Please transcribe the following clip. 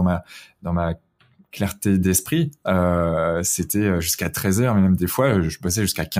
ma dans ma clarté d'esprit. Euh, c'était jusqu'à 13h, mais même des fois, je passais jusqu'à